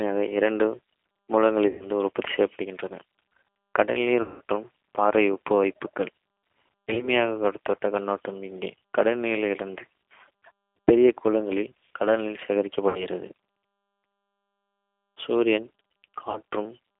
இரண்டு மூலங்களிலிருந்து உற்பத்தி செய்யப்படுகிறது கடல் நீர் மற்றும் பாறை உப்பு வைப்புகள். எளிமைப்படுத்தப்பட்ட கண்ணோட்டம் இங்கே. கடல் நீரிலிருந்து. பெரிய குளங்களில் கடல் நீர் சேகரிக்கப்படுகிறது. சூரியனும் காற்றும்